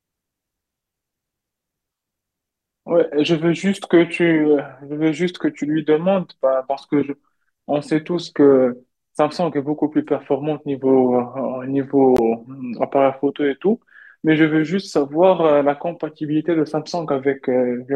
Ouais, je veux juste que tu, euh, je veux juste que tu lui demandes, bah, parce que je- on sait tous que Samsung est beaucoup plus performante niveau, euh, niveau euh, appareil photo et tout, mais je veux juste savoir euh, la compatibilité de Samsung avec euh, le